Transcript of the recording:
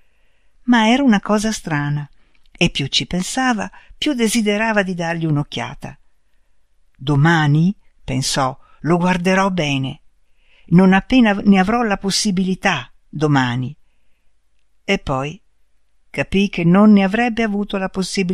Ma era una cosa strana e più ci pensava, più desiderava di dargli un'occhiata. Domani, pensò, lo guarderò bene. Non appena ne avrò la possibilità, domani. E poi capì che non ne avrebbe avuto la possibilità